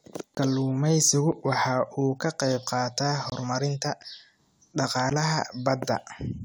Kalluumaysigu waxa uu ka qayb qaataa horumarinta dhaqaalaha badda.